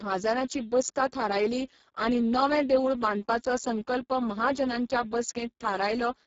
म्हाजनाची बसका थारायली आनी नवें देवूळ बांदपाचो संकल्प महाजनांच्या बसकेंत थारायलो